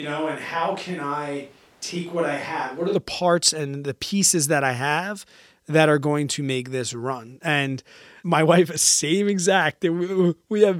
know. And how can I take what I have? What are the parts and the pieces that I have that are going to make this run? And my wife, same exact. We have